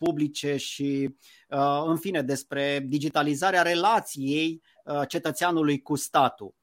publice și, uh, în fine, despre digitalizarea relației cetățeanului cu statul.